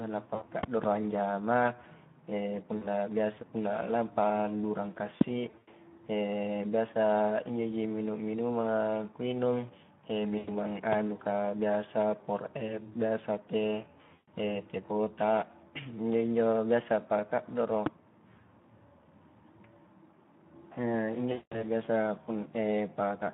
la pakkaddoroa njama punna biasa puna lampa a lurang kassi biasa injoji minum-minumanga kuinung minumang anukah biasa power f biasa teh teh kotak injo-injo biasa pakaddoro ya injo biasa pakaddoro